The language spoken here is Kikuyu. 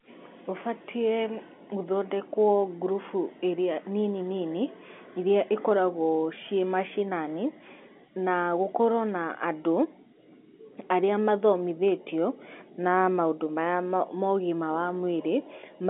Gũbatiĩ gũthondekwo ngurubu ĩrĩa nini nini, ĩrĩa ĩkoragwo ciĩ mashinani, na na gũkorwo na andũ, arĩa mathomithĩtio na maũndũ maya ma ũgima wa mwĩrĩ,